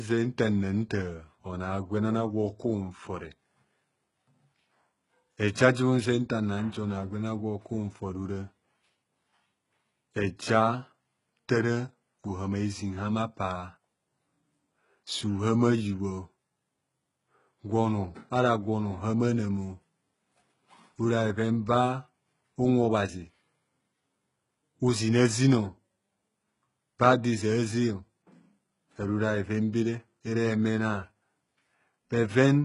unzeb nta nna thaar onoo agwe gwe oku unfore ora eja nta ara hoham a hezin hama pap sub ama ayub ara gwa onoo hama nam ora bheven bai unwe obhazi ozinazin ba ado ba ado eze a eze o ero ora bhevəi bara ama anan bheven